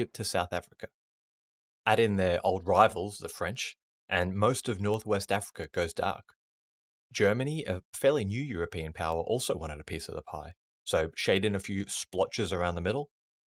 to South Africa. Add in their old rivals, the French, and most of northwest Africa goes dark. Germany, a fairly new European power, also wanted a piece of the pie, so shade in a few splotches around the middle.